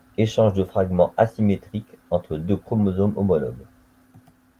échange de fragments asymétriques entre deux chromosomes homologues.